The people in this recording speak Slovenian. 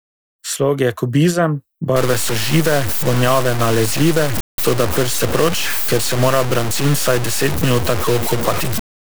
Slog je kubizem, barve so žive, vonjave nalezljive, toda prste proč, ker se mora brancin vsaj deset minut tako kopati.